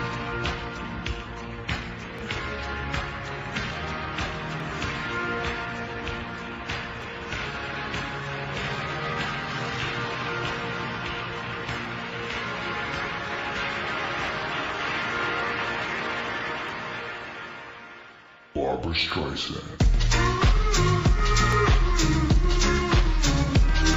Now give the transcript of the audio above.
Barbra Streisand.